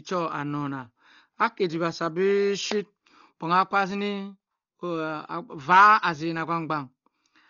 chur anongha ake diwi asa bii shi bong aa aka zini va azena okgankgban